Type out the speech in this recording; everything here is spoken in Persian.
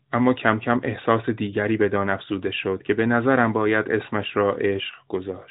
اما کم کم احساس دیگری به دان افزوده شد که به نظرم باید اسمش را عشق گذاشت.